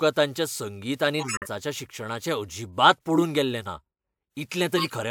तांच्या संगीत आनी नाचाच्या शिक्षणाचें अजिबात पडून गेल्लें ना, इतलें तरी खरें